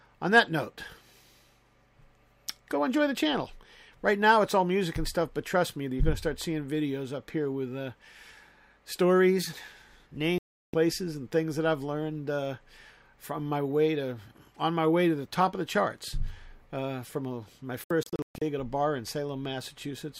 On that note, go enjoy the channel. Right now, it's all music and stuff, but trust me, you're going to start seeing videos up here with uh, stories, names, places, and things that I've learned. Uh, from my way to on my way to the top of the charts uh, from a, my first little gig at a bar in Salem, Massachusetts